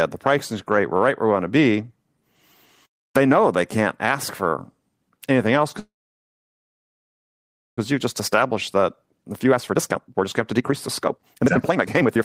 yeah, the pricing is great, we're right where we want to be, they know they can't ask for anything else because you've just established that if you ask for a discount, we're just going to have to decrease the scope. And they've been playing that game with you